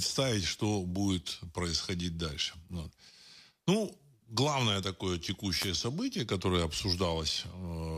представить, что будет происходить дальше. Вот. Ну, главное такое текущее событие, которое обсуждалось э,